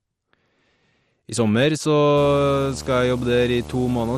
I sommer så skal jeg jobbe der i to måneder,